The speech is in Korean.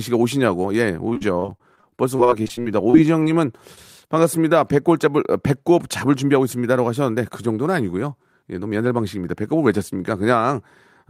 씨가 오시냐고. 예, 오죠. 벌써 와 계십니다. 오희정님은 반갑습니다. 배꼽 잡을, 어, 배꼽 잡을 준비하고 있습니다. 라고 하셨는데, 그 정도는 아니고요. 예, 너무 옛날 방식입니다. 배꼽을 왜 잡습니까? 그냥,